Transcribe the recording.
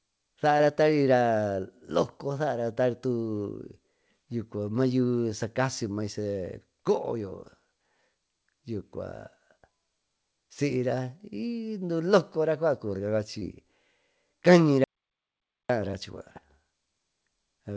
saaratari raa loco saara tari tu mayuvi saa casiyo maayuvi saa cooyo yucua siira de locura cañira taara chucua